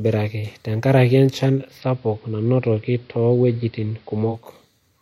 aitobiraki tenkaraki enchan sapuk nanotoki too iwuejitin kumok.